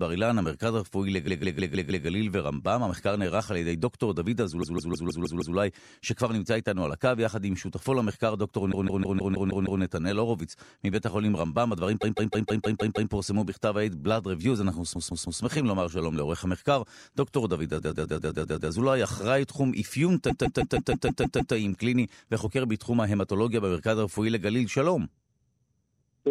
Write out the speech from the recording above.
בר אילן, המרכז הרפואי לגליל ורמב"ם. המחקר נערך על ידי דוקטור דוד אזולאי, שכבר נמצא איתנו על הקו, יחד עם שותפו למחקר דוקטור נתנאל הורוביץ מבית החולים רמב"ם. הדברים פורסמו בכתב העת בלאד רביוז, אנחנו שמחים לומר שלום לעורך המחקר, דוקטור דוד אזולאי, אחראי תחום אפיון תאים קליני וחוקר בתחום ההמטולוגיה במרכז הרפואי לגליל. שלום.